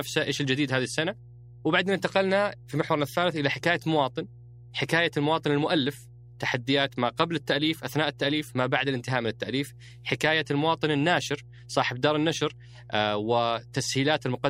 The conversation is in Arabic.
نفسه ايش الجديد هذه السنه وبعدين انتقلنا في محورنا الثالث الى حكايه مواطن حكايه المواطن المؤلف تحديات ما قبل التأليف أثناء التأليف ما بعد الانتهاء من التأليف حكاية المواطن الناشر صاحب دار النشر آه، وتسهيلات